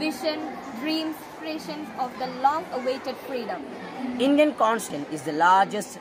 vision, dreams aspirations of the long-awaited freedom. Indian Constitution is the largest